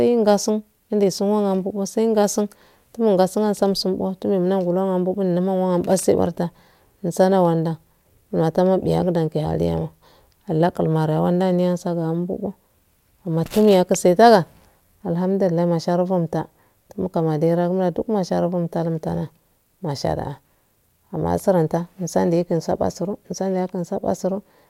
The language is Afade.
su tuma ngasumha naga usala wanda uma tana lakul mara wanda miya saga mbuko mmata ga yakise alhamdulillah masha rugumta duk masha rahata hare suramta asuro masande kum saba seuro